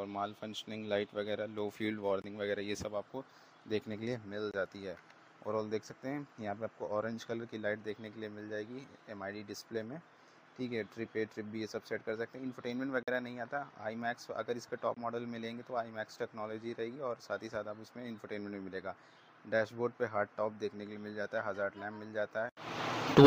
माल functioning light वगैरह लो fuel warning वगैरह ये सब आपको देखने के लिए मिल जाती है ओवरऑल देख सकते हैं यहाँ पर आपको ऑरेंज कलर की लाइट देखने के लिए मिल जाएगी एम डिस्प्ले में ठीक है ट्रिप ए ट्रिप भी ये सब सेट कर सकते हैं इन्फोटेनमेंट वगैरह नहीं आता आई मैक्स अगर इसके टॉप मॉडल में लेंगे तो आई मैक्स टेक्नोलॉजी रहेगी और साथ ही साथ आप उसमें इन्फोटेनमेंट भी मिलेगा डैशबोर्ड पे हार्ड टॉप देखने के लिए मिल जाता है हज़ार लैम्प मिल जाता है